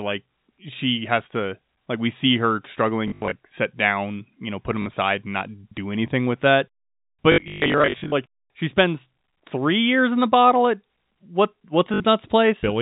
like she has to, like we see her struggling to like set down, you know, put him aside and not do anything with that. But yeah, you're right. She like she spends three years in the bottle at what what's his nuts place? Billy.